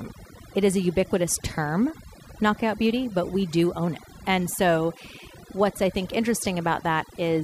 It is a ubiquitous term, knockout beauty, but we do own it. And so what's I think interesting about that is